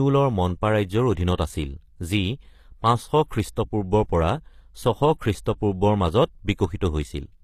মনিউলৰ মনপা ৰাজ্যৰ অধীনত আছিল, যি ৫০০ খৃষ্টপূৰ্বৰ পৰা ৬০০ খৃষ্টপূৰ্বৰ মাজত বিকশিত হৈছিল।